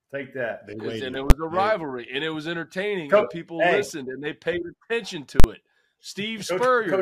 take that. And it was a rivalry and it was entertaining. Coach, and people hey. listened and they paid attention to it. Steve Coach, Spurrier, Coach